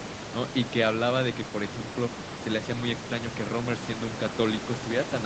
¿no? Y que hablaba de que, por ejemplo, se le hacía muy extraño que Romer, siendo un católico, estuviera tan